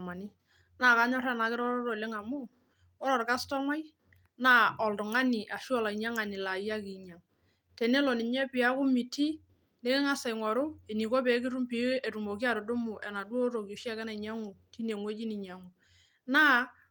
amuu ore ilo tungani naa yie ake eunokino aaku ninye einyang neeku tenelo ninye metaa mitii nikingas aingoru peetumoki aawa enoshiake toki